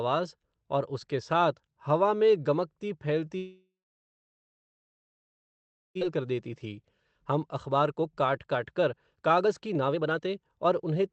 आवाज़, और उसके साथ, हवा में, गमकती फैलती कर देती थी, हम अख़बार को काट काट कर, कागज़ की नावें बनाते, और उन्हें